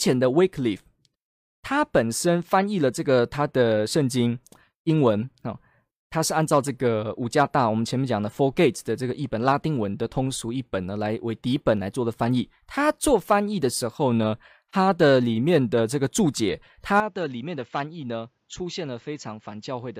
前的 Wakeleaf，他本身翻译了这个他的圣经英文啊，他是按照这个五加大我们前面讲的 Forgate 的这个一本拉丁文的通俗译本呢来为底本来做的翻译。他做翻译的时候呢，他的里面的这个注解，他的里面的翻译呢，出现了非常反教会的